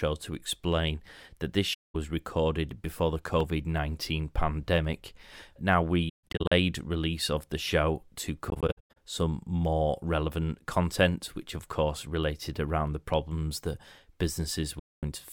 to explain that this show was recorded before the COVID 19 pandemic. Now, we delayed release of the show to cover some more relevant content, which of course related around the problems that businesses were going to